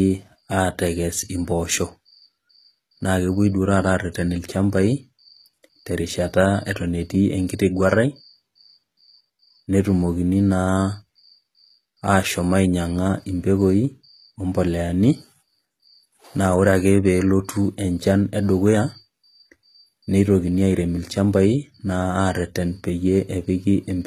aatekes impoosho. Naa kepuoi duo taata areeten ilchambai, terishata eton etii enkiti guarai, netumokini naa ashom ainyang'a impekoi o impoleani, naa ore ake pee elotu enchan e dukuya nneitokini airem ilchambai naa areten peyie epiki